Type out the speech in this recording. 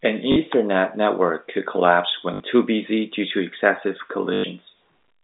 An Ethernet network could collapse when too busy due to excessive collisions.